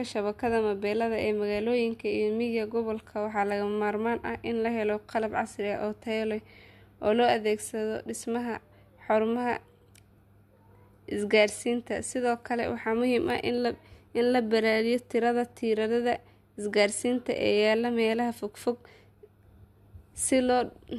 shabakada mobilada ee magaalooyinka iyo miyiga gobolkaaga waxa lagama maarmaan ah in la helo qalab casri ah oo tayo leh oo loo adeegsado dhismaha xarumaha isgaarsiinta. Sidoo kale waxa muhiim ah in la ballaadhiyo tirada tiirarada isgaarsiinta ee yaalla meelaha fogfog